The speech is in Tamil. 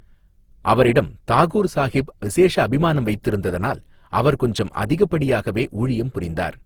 அவரிடம் தாகூர் சாஹிப் விசேஷ அபிமானம் வைத்திருந்ததனால் அவர் கொஞ்சம் அதிகப்படியாகவே ஊழியம் புரிந்தார்.